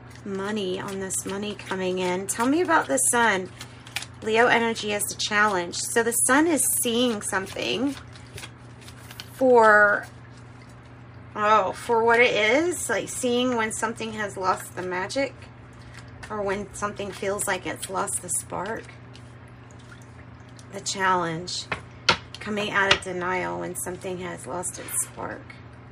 money on this money coming in. Tell me about the sun. Leo energy is the challenge. So the sun is seeing something for, oh, for what it is, like seeing when something has lost the magic or when something feels like it's lost the spark. The challenge coming out of denial when something has lost its spark.